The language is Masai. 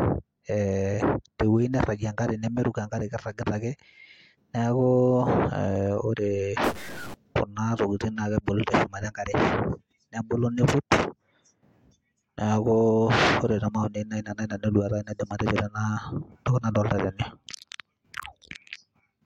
ee tewueji nairagie enkare nemeruko enkare kirragita ake neeku ee, ore kuna tokitin naa kebulu tenchumata enkare nebulu niiput, neeku ore te [csmaoni aai naa ina enduata aai naidim atejo tena toki nadolita tene.